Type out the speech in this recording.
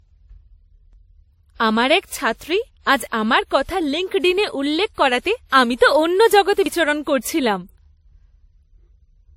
আমার এক ছাত্রী আজ আমার কথা লিঙ্কডইনে উল্লেখ করাতে আমি তো অন্য জগতে বিচরণ করছিলাম।